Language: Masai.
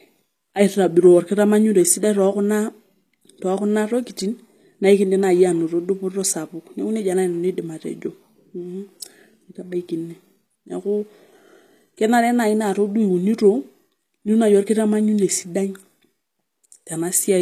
aitobiru orkitamanyunei sidai tokuna tokuna tokitin naikindim naai anoto dupoto sapuk neku nejia naai nanu aidim atejo mh naitabaiki ine neeku kenare naai naa todua iunito niun naajii orkitamanyune sidai tena siai